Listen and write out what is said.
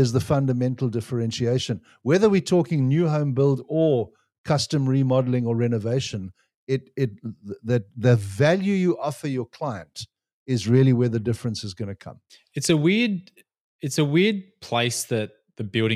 is the fundamental differentiation. Whether we're talking new home build or custom remodeling or renovation, it it that the value you offer your client is really where the difference is going to come. It's a weird it's a weird place that the building